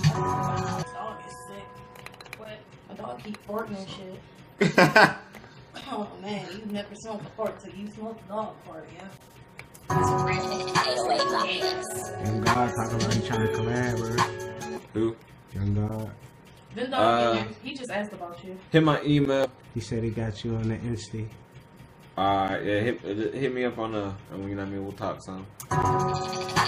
never smoked before, so you smoked long for you. Young God talking about he trying to collab, bro. Who? Young God. uh, he just asked about you. Hit my email. He said he got you on the Insta. Alright, yeah, hit, hit me up on the, you know what I mean, we'll talk some